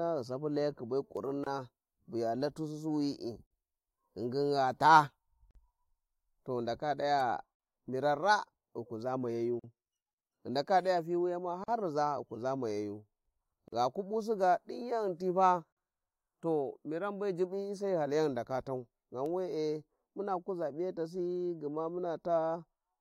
ghi sapji Layakhi be faunions buya Lotusi Suwigii, ghingin gha ta to ghi ndakas t'aya miran ra`a ghi kuza Maya yu, ghi ndaka taya fiwinja ma har riza ghi kuza ma- yayu, gha kue p`usi ga din yan ghi fa to miran be jubbi sai ghi hal ndaka tau, ghan we`e muna kuzа p iyatasi gma muna ta